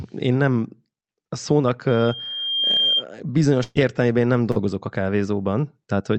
én nem a szónak bizonyos értelmében én nem dolgozok a kávézóban, tehát hogy